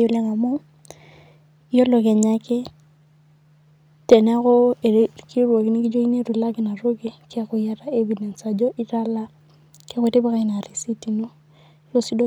oleng amu iyiolo kenya ake teneaku ekijokini itulak inatoki iyata evidence ajo italaa keaku itipika ina risit ino